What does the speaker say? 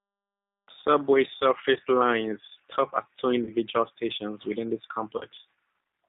The Subway-Surface Lines stop at two individual stations within this complex.